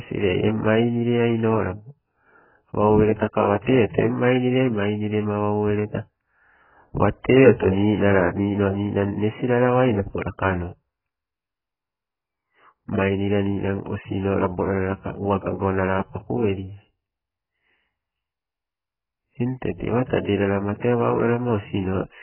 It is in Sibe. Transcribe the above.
eleai eng mani leaino labo. Awa oweleta ka wate oto eng manileai, mainilema awo oweleta. Wate oto ninala nino ninang nesnala wai napo lakano. Mainila ninang osino labolalaka uwakago nala paku eliai, eng tee tewa tadelalama te wau lelama osno